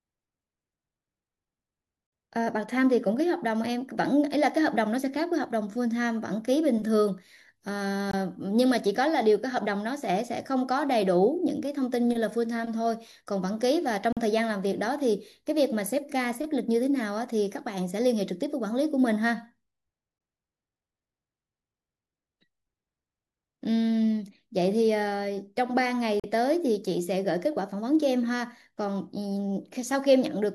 à, part time thì cũng ký hợp đồng em vẫn ấy là cái hợp đồng nó sẽ khác với hợp đồng full time vẫn ký bình thường à, nhưng mà chỉ có là điều cái hợp đồng nó sẽ sẽ không có đầy đủ những cái thông tin như là full time thôi còn vẫn ký và trong thời gian làm việc đó thì cái việc mà xếp ca xếp lịch như thế nào á, thì các bạn sẽ liên hệ trực tiếp với quản lý của mình ha Ừm, vậy thì ờ, trong 3 ngày tới thì chị sẽ gửi kết quả phỏng vấn cho em ha. Còn ừm, khi- sau khi em nhận được